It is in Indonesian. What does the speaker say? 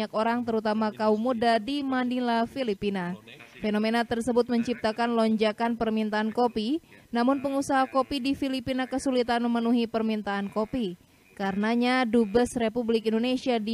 orang terutama kaum muda di Manila, Filipina. Fenomena tersebut menciptakan lonjakan permintaan kopi, namun pengusaha kopi di Filipina kesulitan memenuhi permintaan kopi. Karenanya, Dubes Republik Indonesia di